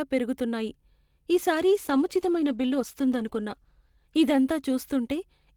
పెరుగుతున్నాయి. ఈసారి సముచితమైన బిల్లు వస్తుందనుకున్నా. ఇదంతా చూస్తుంటే